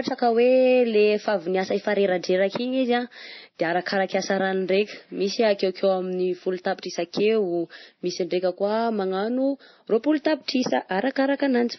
ka hoe le efa avy niasa efa reradreraka igny izy a de arakaraky asarany ndraika misy akekeo amy folo tapitrisa akeo, misy ndraika koa magnano roapolo arakaraka agnanjy